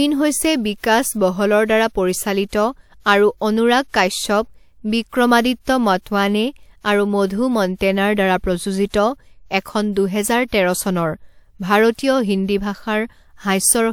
হৈছে বিকাশ বহলৰ দ্বাৰা পৰিচালিত আৰু অনুৰাগ কাশ্যপ, বিক্ৰমাদিত্য মটৱানে আৰু মধু মন্তেনাৰ দ্বাৰা প্ৰযোজিত এখন দুহেজাৰ তেৰ চনৰ ভাৰতীয় হিন্দী ভাষাৰ হাস্যৰসিক